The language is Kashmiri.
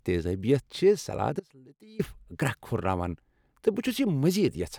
تیزابیت چھ سلادس گرٛکھ ہُرراوان تہٕ بہٕ چُھس یہِ مزید یژھان